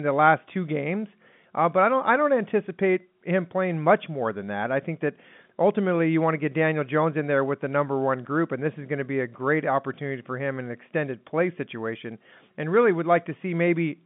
the last two games. Uh, but I don't I don't anticipate him playing much more than that. I think that ultimately you want to get Daniel Jones in there with the number one group, and this is going to be a great opportunity for him in an extended play situation. And really would like to see maybe